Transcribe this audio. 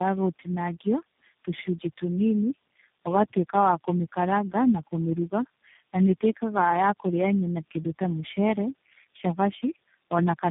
ya gũtinangio, tũcunjĩ tũnini, ũgatwĩka wa kũmĩkaranga na kũmĩruga, na nĩ ĩtuĩkaga ya kũrĩanio na kĩndũ ta mũcere, cabaci, ona